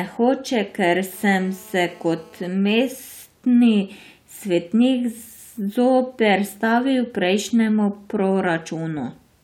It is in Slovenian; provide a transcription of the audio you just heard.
hoče, ker sem se kot mestni svetnik zoperstavil prejšnjemu proračunu.